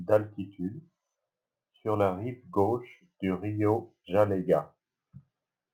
d'altitude, sur la rive gauche du río Jalegua.